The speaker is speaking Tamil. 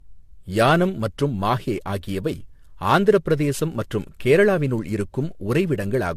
யானம் மற்றும் மாஹே ஆகியவை ஆந்திரப் பிரதேசம் மற்றும் கேரளாவினுள் இருக்கும் உறைவிடங்களாகும்.